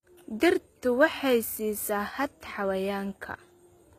Dhirtu waxay siisaa hadh xayawaanka.